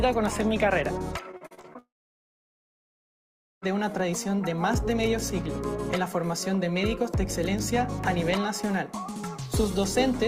a conocer mi carrera. de una tradición de más de medio siglo en la formación de médicos de excelencia a nivel nacional. Sus docentes